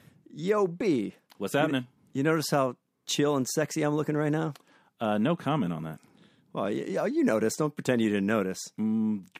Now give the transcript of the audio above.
Yo, B. What's happening? You, you notice how chill and sexy I'm looking right now? Uh, no comment on that. Well, you, you noticed. Don't pretend you didn't notice. Mm,